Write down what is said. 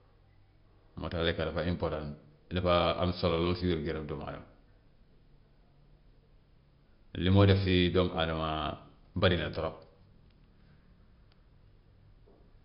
moo tax lekk dafa important, dafa am na solo lool si wér-gu-yaramu doomu adama. Li moo def si doomu adama bari na trop,